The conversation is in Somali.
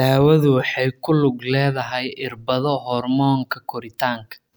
Daawadu waxay ku lug leedahay irbado hormoonka koritaanka.